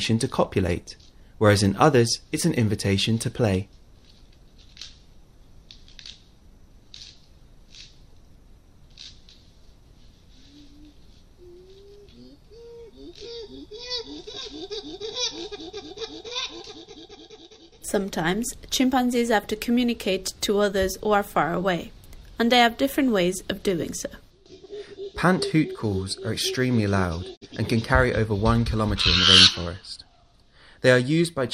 to copulate, whereas in others, it's an invitation to play. Sometimes, chimpanzees have to communicate to others who are far away, and they have different ways of doing so. Pant hoot calls are extremely loud and can carry over one kilometre in the rainforest. They are used by